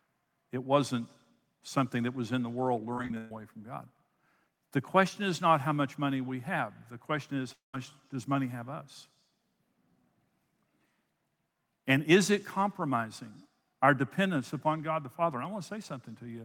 It wasn't something that was in the world luring them away from God. The question is not how much money we have, the question is much does money have us? And is it compromising our dependence upon God the Father? I want to say something to you.